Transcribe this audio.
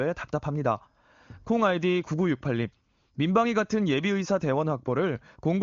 돼 답답합니다. 콩 아이디 9968님. 민방위 같은 예비의사 대원 확보를